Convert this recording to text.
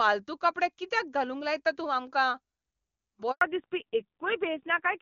फालतू कपडे कित्याक घालूंक लायता तूं आमकां? बरो दिसपी एक्कूय भेस ना काय